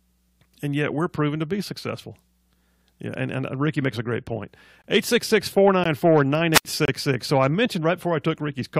And yet, we're proven to be successful. Yeah, and, and uh, Ricky makes a great point. 866 494 9866. So, I mentioned right before I took Ricky's